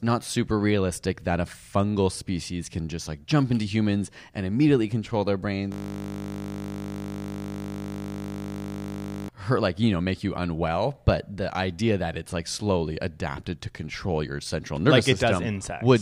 not super realistic that a fungal species can just like jump into humans and immediately control their brains. hurt, like, you know, make you unwell. But the idea that it's like slowly adapted to control your central nervous like it system does insects. would